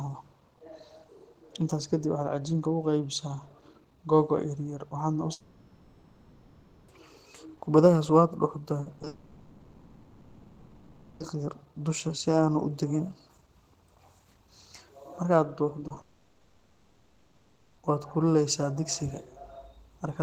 Intaas kadib waxaad cajiinka u qaybisaa googo’ yaryar waxaadna u Kubbadahaas waad duxdaa yar dusha si aanu u dhegin. Marka aad duxdo waad kululeysaa digsiga, markuu